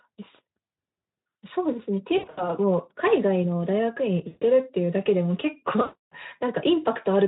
ですそうですね。っていうか、もう海外の大学院行てるっていうだけでも結構なんかインパクトある